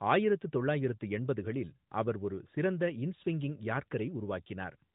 ஆயிரத்து தொள்ளாயிரத்து எண்பதுகளில் அவர் ஒரு சிறந்த இன்ஸ்விங்கிங் யார்க்கரை உருவாக்கினார்.